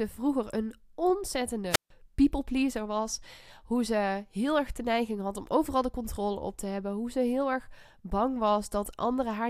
vroeger een ontzettende people pleaser was. Hoe ze heel erg de neiging had om overal de controle op te hebben. Hoe ze heel erg bang was dat anderen haar